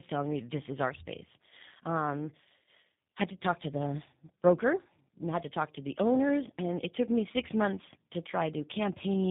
was telling me this is our space um, had to talk to the broker had to talk to the owners and it took me six months to try to campaign